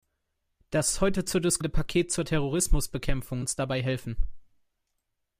Das heute zur Diskussion Paket zur Terrorismusbekämpfung uns dabei helfen.